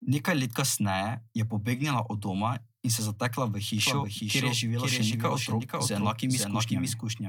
Nekaj let kasneje je pobegnila od doma in se zatekla v hišo, kjer je živelo še nekaj otrok z enakimi izkušnjami.